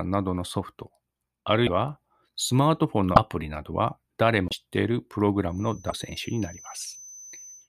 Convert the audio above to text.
などのソフト、あるはスマートフォンのアプリなどは誰も知っているプログラムの代表選手になります。